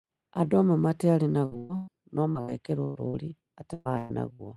Andũ amwe matiarĩ naguo no magekĩrwo rũũri atĩ marĩ naguo